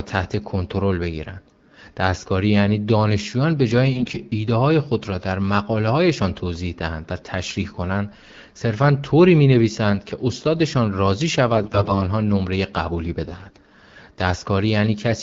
تحت کنترل بگیرند دستکاری یعنی دانشجویان به جای اینکه ایده های خود را در مقاله هایشان توضیح دهند و تشریح کنند صرفا طوری می نویسند که استادشان راضی شود و به آنها نمره قبولی بدهد دستکاری یعنی کسی